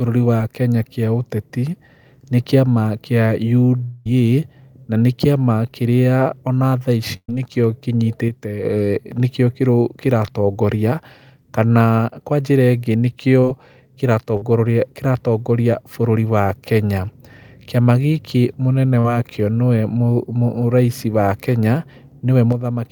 bũrũri wa Kenya kĩa ũteti nĩ kĩama kĩa UDA na nĩ kĩama kĩrĩa ona thaa ici nĩkĩo kĩnyitĩte, nĩkĩo kĩratongoria, kana kwa njĩra ĩngĩ nĩkĩo kĩratongoria bũrũri wa Kenya. Kĩama gĩkĩ mũnene wakĩo nĩwe rais wa Kenya, nĩwe mũthamaki